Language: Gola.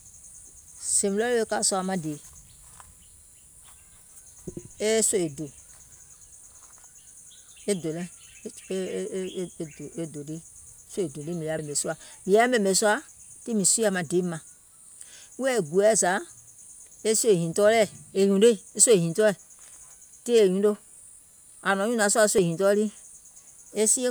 Sèè mìŋ ready wèè ka sòȧ maŋ dèè, e sòè dò, e dò lɛ, e sòì dò lii mìŋ yaȧ ɓèmè sùȧ, mìŋ yȧaìŋ ɓèmè sùȧ tiŋ mìŋ suuyȧ maŋ deèim mȧŋ, wèè e gùoɛ̀ zȧ, e sòì hììŋtɔɔ lɛɛ̀, è nyùnòiŋ, tiŋ è nyuno, ȧŋ nɔ̀ŋ nyùnȧŋ sùȧ sòì hììŋtɔɔ lii,